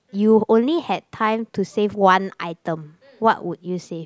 you only had time to save one item what would you save